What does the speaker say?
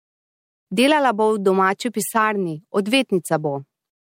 Delala bo v domači pisarni, odvetnica bo.